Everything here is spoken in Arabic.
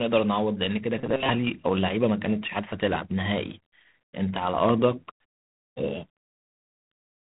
هنقدر نعوض لان كده كده الاهلي او اللعيبة ما كانتش عارفة تلعب نهائي انت على ارضك آه،